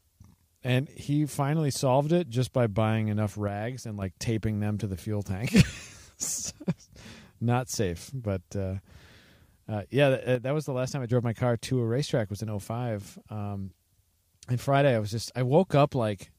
and he finally solved it just by buying enough rags and like taping them to the fuel tank. Not safe, but uh, uh, yeah, that, uh, that, was the last time I drove my car to a racetrack was in 05. Um, and Friday, I was just, I woke up like